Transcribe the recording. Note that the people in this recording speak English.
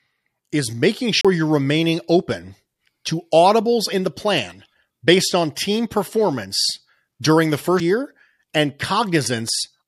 is making sure you're remaining open to audibles in the plan based on team performance during the first year and cognizance